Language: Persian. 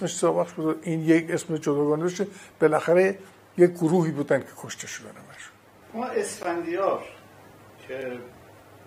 سیاوخش بوده این یک اسم جداگانه بشه بالاخره یک گروهی بودن که کشته شدن ما اسفندیار که